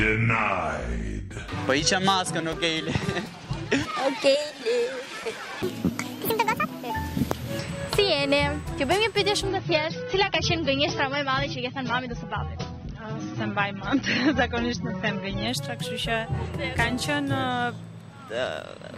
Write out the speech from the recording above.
Denied. Po i që maskën, okej, okay, Okej, okay, jeni? Kjo bëjmë një pytje shumë të thjesht, cila ka qenë gënjeshtra më e madhe që i ke thënë mamit ose papit? Uh, ah, Se mbaj mand, zakonisht nuk them gënjeshtra, këshu që kanë qenë... Uh, uh,